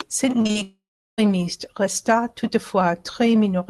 Cette ligue extrémiste resta toutefois très